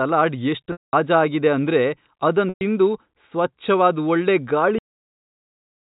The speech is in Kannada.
ಸಲಾಡ್ ಎಷ್ಟ್ ತಾಜಾ ಆಗಿದೆ ಅಂದ್ರೆ ಅದನ್ ತಿಂದು ಸ್ವಚ್ಛವಾದ್ ಒಳ್ಳೆ ಗಾಳಿ